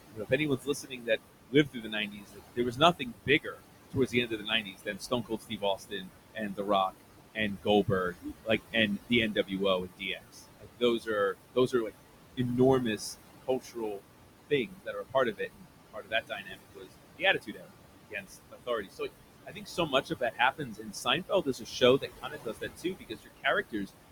you know, if anyone's listening that lived through the 90s, like there was nothing bigger towards the end of the 90s than Stone Cold Steve Austin and The Rock and Goldberg, like and the NWO and DX. Like those are those are like enormous cultural things that are a part of it and part of that dynamic was the attitude era against authority. So like I think so much of that happens and Seinfeld is a show that kind of does that too because your characters,